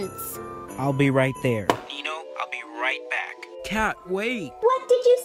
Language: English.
I'll be right there. Nino, I'll be right back. Cat, wait. What did you